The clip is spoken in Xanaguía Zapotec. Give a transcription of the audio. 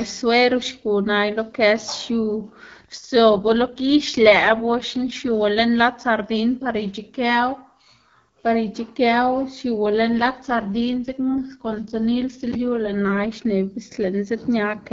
suero xgu nay lo kës, xiu sdobu lo gi xlëꞌbu oxna xiuwa lën lat sardin par ic̲h̲ikëwu, par ic̲h̲ikëwu xiuwa lën lat sardin dzekna konda tsinila sti lyu lëꞌ nay xneꞌ bis lëꞌná ziꞌdña